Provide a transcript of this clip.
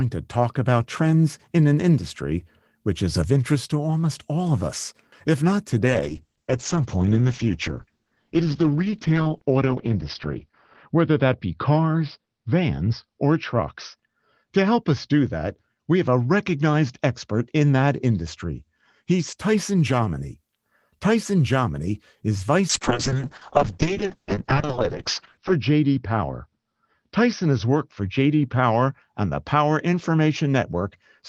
to talk about trends in an industry which is of interest to almost all of us, if not today, at some point in the future. It is the retail auto industry, whether that be cars, vans, or trucks. To help us do that, we have a recognized expert in that industry. He's Tyson Jominy. Tyson Jominy is Vice President of Data and Analytics for JD Power. Tyson has worked for JD Power and the Power Information Network